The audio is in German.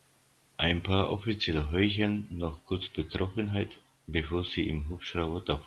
Ein paar Offizielle heucheln noch kurz Betroffenheit, bevor sie im Hubschrauber